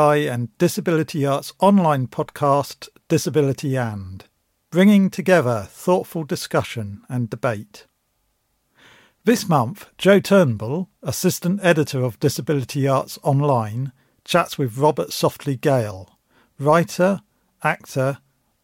and Disability Arts online podcast, Disability and, bringing together thoughtful discussion and debate. This month, Joe Turnbull, Assistant Editor of Disability Arts Online, chats with Robert Softley Gale, writer, actor,